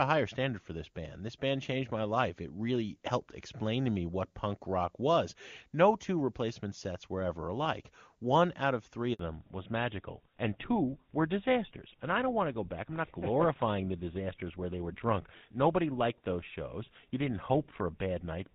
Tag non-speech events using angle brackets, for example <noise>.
a higher standard for this band. This band changed my life. It really helped explain to me what punk rock was. No two replacement sets were ever alike. One out of three them was magical, and two were disasters. And I don't want to go back. I'm not <laughs> glorifying the disasters where they were drunk. Nobody liked those shows. You didn't hope for a bad night,